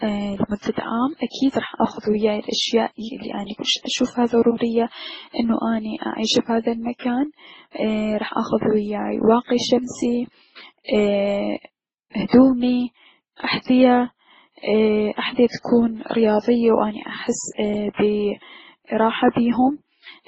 لمدة عام اكيد راح اخذ وياي الأشياء الي اشوفها ضرورية انو اعيش بهذا المكان اي- راح اخذ وياي واقي شمس، اي- هدومي، احذية، احذية تكون رياضية و اني احس ب راحة بيهم،